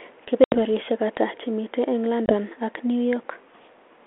Kebebereshiek ata chemiite eng London ak New York.